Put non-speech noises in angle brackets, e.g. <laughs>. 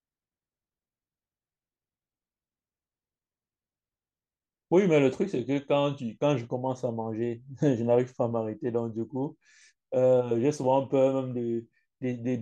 Oui, mais le truc, c'est que quand, tu, quand je commence à manger, <laughs> je n'arrive pas à m'arrêter. Donc, du coup, euh, j'ai souvent peur même de, de, de-